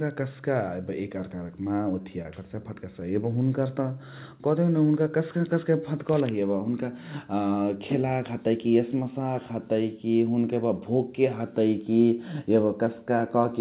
कस्का यब एकरमा ओथिय क्ठीकअहसै फद्कसै । अबा हुनुकर त कदेउन कस्क फद्कलही । हुनुका खेलके हतैकी एस्मसके हतैकी हुनुका यबा भोग के हतैकी यबा कस्क कहाँके